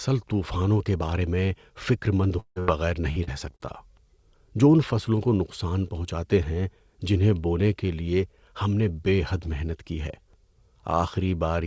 طوفانوں کے بارے میں فکرمند بغیر نہیں رہ سکتا جو ان فصلوں کو نقصان پہنچاتے ہیں جنہیں بونے کے لیے ہم نے بے حد محنت کی ہے۔ آخری بار